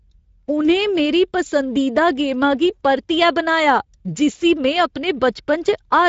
उ'नें मेरी पसंदीदा गेमा गी परतियै बनाया जिस्सी में अपने बचपन च